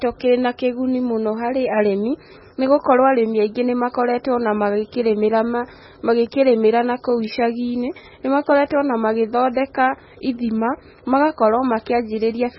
kĩ na kĩguni mũno harĩ arĩmi nĩgũkorwo arĩmi aingĩ nĩmakoretwo ona magĩkĩrĩmĩra na kũu icagi-inĩ. Nĩmakoretwo o na magĩthondeka ithima, magakorwo makĩanjĩrĩria